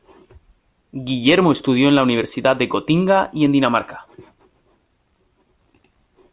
Guillermo estudió en la Universidad de Gotinga y en Dinamarca.